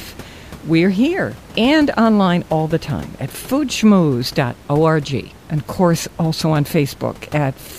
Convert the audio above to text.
we're here and online all the time at foodschmooze.org. And of course, also on Facebook at